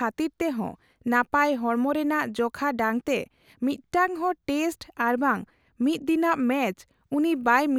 ᱠᱷᱟᱹᱛᱤᱨ ᱛᱮᱦᱚᱸ ᱱᱟᱯᱟᱭ ᱦᱚᱲᱢᱚ ᱨᱮᱱᱟᱜ ᱡᱚᱠᱷᱟ ᱰᱟᱝ ᱛᱮ ᱢᱤᱫᱴᱟᱝᱦᱚ ᱴᱮᱥᱴ ᱟᱨᱵᱟᱝ ᱢᱤᱫ ᱫᱤᱱᱟᱜ ᱢᱮᱪ ᱩᱱᱤ ᱵᱟᱭ